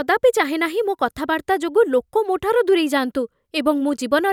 କଦାପି ଚାହେଁ ନାହିଁ ମୋ କଥାବାର୍ତ୍ତା ଯୋଗୁଁ ଲୋକ ମୋ' ଠାରୁ ଦୂରେଇଯାଆନ୍ତୁ, ଏବଂ ମୁଁ ଜୀବନରେ